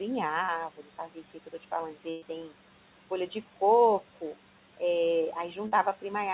em árvore, fazia isso aí que eu tô te falando, de descer em folha de coco, é, aí juntava a primaiada